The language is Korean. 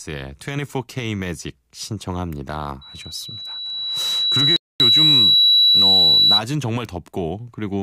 마스의 24K 매직 신청합니다 하셨습니다. 그러게요. 요즘 어, 낮은 정말 덥고 그리고